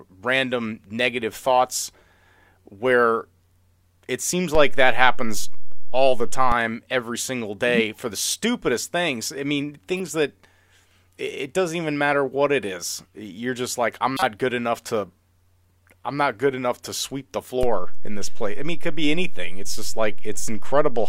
random negative thoughts where it seems like that happens all the time, every single mm-hmm. day for the stupidest things. I mean, things that it doesn't even matter what it is. You're just like, I'm not good enough to, I'm not good enough to sweep the floor in this place. I mean, it could be anything. It's just like, it's incredible